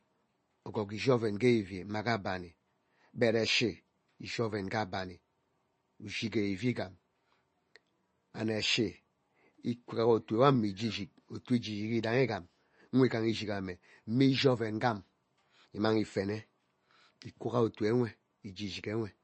ugogo ishi oven gee evivei amage abami but eshi ishi oven gee abani but ashi ishi oven gee abani ushi evivei igham and eshi ikwu otu ewame gee ishik otu we gee ishia yidai igham mme igha ishik ame. Ama ishi oven gham iniang ivene ikwugha igee ishik enwe